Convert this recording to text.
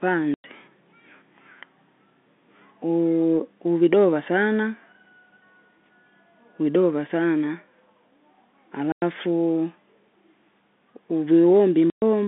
apanzi, u- uvidova sana, wedova sana, alafu, uviwumba imbombo